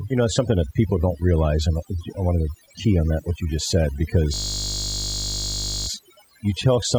you know it's something that people don't realize and uh, i wanted to key on that what you just said because you tell some